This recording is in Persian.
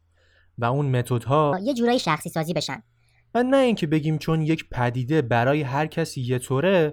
و اون متدها یه جورایی شخصی سازی بشن و نه اینکه بگیم چون یک پدیده برای هر کسی یه طوره